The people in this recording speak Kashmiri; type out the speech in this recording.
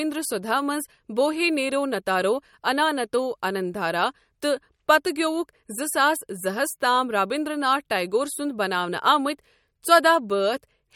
رابندر سودھا منٛز 'بوہے نیرونتارو انانتو آننددھارا' تہٕ پتہٕ گٮ۪وُکھ زٕ ساس زٕ ہَس تام رابندر ناتھ ٹیگور سنٛد بناونہٕ آمٕت ژوداہ بٲتھ